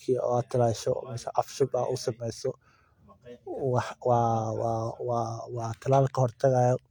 la tallaalo waa tallaal ka hortagaya